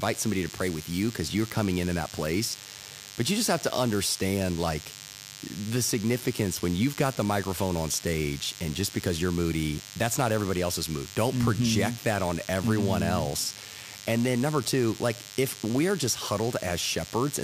invite somebody to pray with you because you're coming into that place. But you just have to understand, like, the significance when you've got the microphone on stage and just because you're moody, that's not everybody else's mood. Don't mm-hmm. project that on everyone mm-hmm. else. And then number two, like if we're just huddled as shepherds in